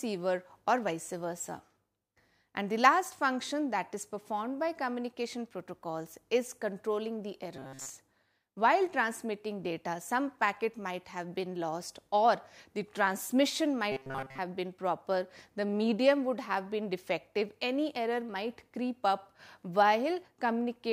receiver or vice versa. And the last function that is performed by communication protocols is controlling the errors. While transmitting data, some packet might have been lost or the transmission might not have been proper, the medium would have been defective, any error might creep up while communicating